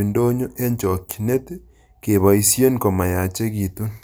ndonyo eng chokchinet keboisie komayachikichitu